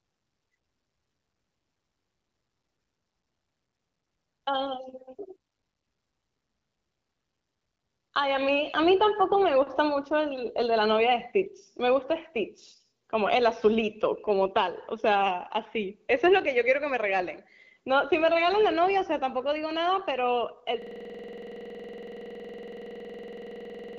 no. Ay, a mí, a mí tampoco me gusta mucho el, el de la novia de Stitch. Me gusta Stitch, como el azulito, como tal. O sea, así. Eso es lo que yo quiero que me regalen. No, si me regalan la novia, o sea, tampoco digo nada, pero el